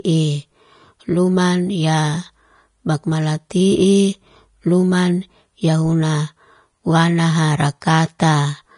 e. Luman ya bakmalate'i, luman ya huan wana harakata.